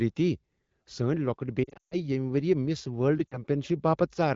پریتی! سٲنۍ لۄکٕٹ بینہِ آیہ ییٚمہِ ؤرِیہ مِس ورلڈ چیمپین شِپ باپت ژارنہٕ۔